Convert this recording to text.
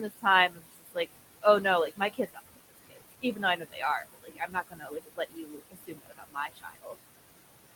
this time. It was just like, oh no, like my kid's not one of those kids, even though I know they are, but like I'm not gonna like let you assume that about my child.